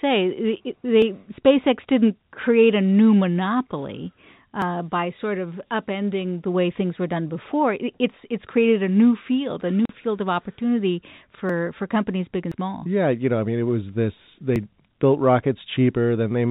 say, the SpaceX didn't create a new monopoly. Uh, by sort of upending the way things were done before, it's it's created a new field, a new field of opportunity for for companies big and small. Yeah, you know, I mean, it was this. They built rockets cheaper than they